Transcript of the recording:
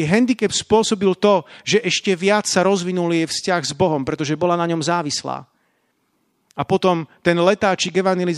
handicap spôsobil to, že ešte viac sa rozvinul jej vzťah s Bohom, pretože bola na ňom závislá. A potom ten letáčik evangelizačný